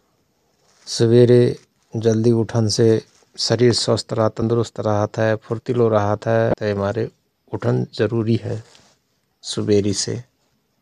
सुवेरे जल्दी उठनसे शरीर स्वस्थ रहतहय तन्दुरस्त रहत हय फुर्तिलो रहतहय तहिमारे उठन जरुरी हय सुवेरिसे ।